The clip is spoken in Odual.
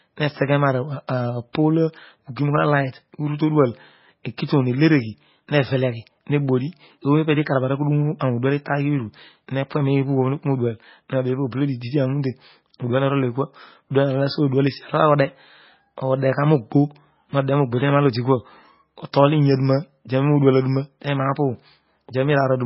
nesay we papolo ogumogh aligent larg to dual ekton ekuto eleveghel have leghi hagsoni kedio bodi karach aghudan obho ensong odual hagho iru he bue meshalky obo, hepue roo dual belodio didiobh go lifiute odual oko dio kila odeal terugho frode odegha roogbo vederagb teroals dikua otol you durma edeanien odual aduna terma opobles edilen ovear